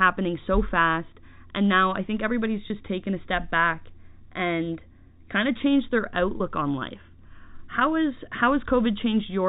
happening so fast. And now I think everybody's just taken a step back and kind of changed their outlook on life. How is how has COVID changed your